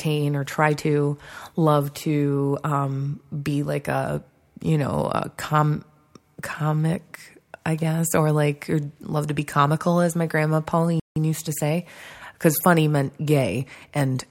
entertain or try to, love to um, be like a, you know, a com- comic, I guess, or like, or love to be comical, as my grandma Pauline used to say because funny meant gay and